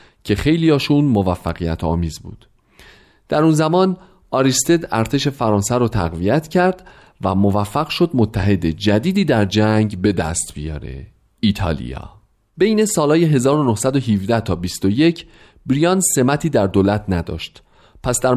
که خیلیاشون موفقیت آمیز بود در اون زمان آریستد ارتش فرانسه رو تقویت کرد و موفق شد متحد جدیدی در جنگ به دست بیاره ایتالیا بین سالهای 1917 تا 21 بریان سمتی در دولت نداشت پس در